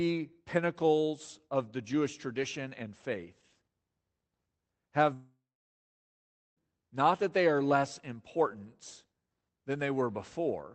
pinnacles of the Jewish tradition and faith have not that they are less important than they were before,